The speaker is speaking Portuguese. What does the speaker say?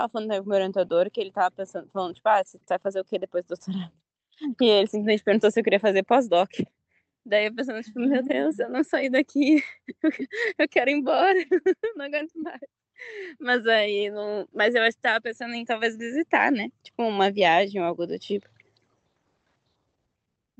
tava falando né, com o meu orientador que ele tava pensando, falando, tipo, ah, você vai fazer o quê depois do doutorado? E ele simplesmente perguntou se eu queria fazer pós-doc. Daí a pessoa, tipo, meu Deus, eu não saí daqui, eu quero ir embora, não aguento mais. Mas aí, não... mas eu acho que tava pensando em talvez visitar, né? Tipo, uma viagem ou algo do tipo.